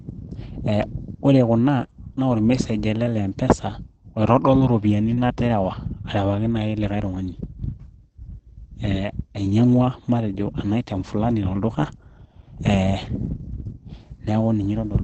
ore kuna naa olmesej ele le Mpesa oitodolu ropiyiani naterewa arewaki naai likai tung'ani ainyang'ua matejo an item fulani tolduka neeku ninye eitodolu.